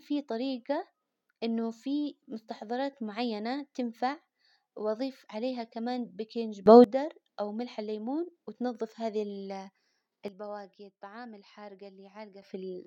في طريجة إنه في مستحظرات معينة تنفع وأظيف عليها كمان بيكنج بودر أو ملح الليمون، وتنظف هذي البواجي الطعام الحارجة اللي عالجة في ال-